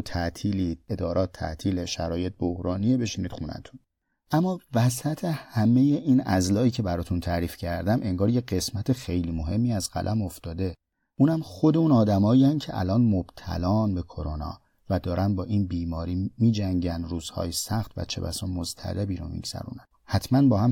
تعطیلید ادارات تعطیل شرایط بحرانیه بشینید خونتون اما وسط همه این ازلایی که براتون تعریف کردم انگار یه قسمت خیلی مهمی از قلم افتاده اونم خود اون آدمایی که الان مبتلان به کرونا و دارن با این بیماری میجنگن روزهای سخت و چه بسا مضطربی رو میگذرونن حتما با هم